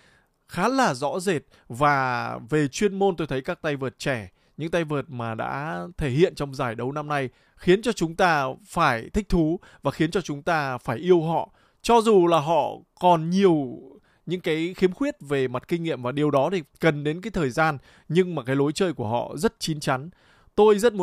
khá là rõ rệt và về chuyên môn tôi thấy các tay vợt trẻ những tay vợt mà đã thể hiện trong giải đấu năm nay khiến cho chúng ta phải thích thú và khiến cho chúng ta phải yêu họ cho dù là họ còn nhiều những cái khiếm khuyết về mặt kinh nghiệm và điều đó thì cần đến cái thời gian nhưng mà cái lối chơi của họ rất chín chắn Tôi rất muốn